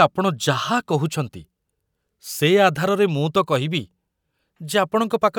ଆପଣ ଯାହା କହୁଛନ୍ତି, ସେ ଆଧାରରେ ମୁଁ ତ କହିବି ଯେ ଆପଣଙ୍କ